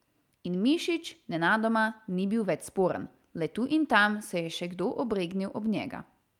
In Mišič nenadoma ni bil več sporen, le tu in tam se je še kdo obregnil ob njega.